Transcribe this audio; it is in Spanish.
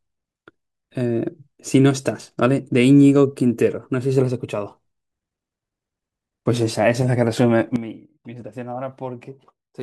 eh, Si no estás, ¿vale? De Íñigo Quintero. No sé si lo has escuchado. Pues esa, esa es la que resume mi, mi situación ahora porque estoy